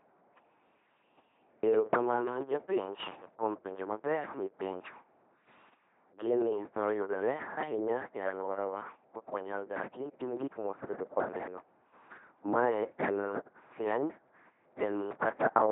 Erokamano japenj kuom penjo maber mipenjo. Gini thoro yudore ahinya e aluorawa okwanyaldagi, gin gik mwasebedo kwaneno. Mae en siany, en kata